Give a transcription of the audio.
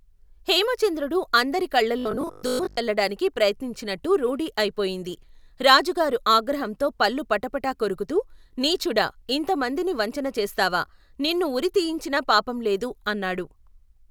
హేమచంద్రుడు అందరి కళ్ళల్లోను దుమ్ము చల్లటానికి ప్రయత్నించినట్టు రూఢీ అయిపోయింది రాజుగారు ఆగ్రహంతో పళ్ళు పటపటా కొరుకుతూ నీచుడా ఇంతమందినీ వంచన చేస్తావా నిన్ను ఉరి తీయించినా పాపంలేదు అన్నాడు.